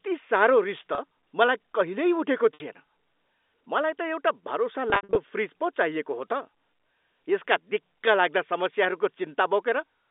साह्रो रिस त मलाई कहिल्यै उठेको थिएन। मलाई त एउटा भरोसालाग्दो फ्रिज पो चाहिएको हो त। यसका दिक्कलाग्दा समस्याहरूको चिन्ता बोकेर